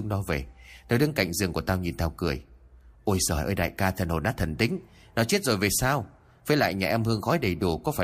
nó về Nó đứng cạnh giường của tao nhìn tao cười Ôi giời ơi đại ca thần hồn đã thần tính nó chết rồi về sao Với lại nhà em hương gói đầy đủ Có phải